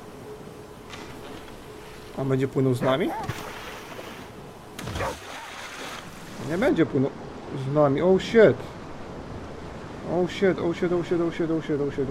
A będzie płynął z nami? Nie będzie płynął z nami. Oh shit. Oh shit, oh shit, oh shit, oh shit, oh shit, oh shit,